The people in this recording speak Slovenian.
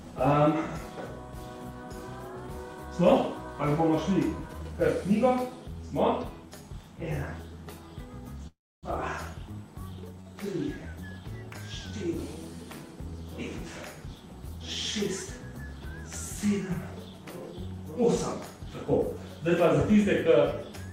Um, smo, pa bomo šli kar knjigo, smo, ena, dva, tri, štiri, pet, šest, sedem, osem. Tako. Zdaj pa za tiste, ki